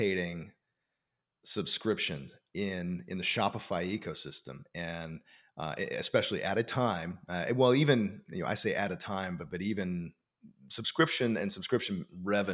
subscriptions in in the Shopify ecosystem, and uh, especially at a time, uh, well, even you know, I say at a time, but but even subscription and subscription revenue,